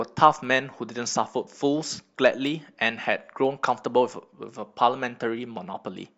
tough men who didn't suffer fools gladly and had grown comfortable with with a parliamentary monopoly